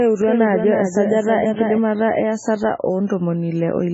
Keutu ena ajo esajata enkidamata eayasata oo ntomoni ile oile